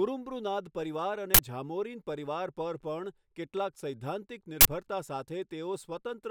કુરુમ્બૃનાદ પરિવાર અને ઝામોરિન પરિવાર પર પણ કેટલાક સૈદ્ધાંતિક નિર્ભરતા સાથે તેઓ સ્વતંત્ર